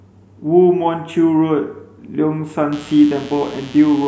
Woo Mon Chew Road Leong San See Temple and Deal